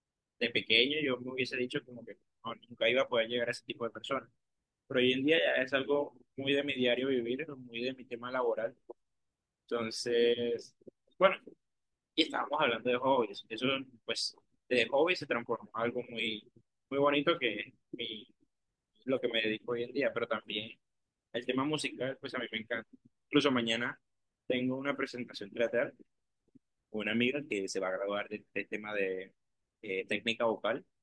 de pequeño yo me hubiese dicho como que no, nunca iba a poder llegar a ese tipo de personas. Pero hoy en día ya es algo muy de mi diario vivir, muy de mi tema laboral Entonces, bueno, y estábamos hablando de hobbies. Eso, pues, de hobby se transformó en algo muy, muy bonito que es mi- lo que me dedico hoy en día, pero también el tema musical, pues a mí me encanta. Incluso mañana tengo una presentación teatral con una amiga que se va a graduar de, de tema de eh, técnica vocal